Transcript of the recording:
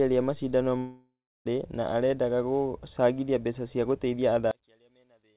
rĩa mashidano rĩarĩ .....na arendaga gũcangithia mbeca cia gũteithia athaki arĩa mĩna thĩna.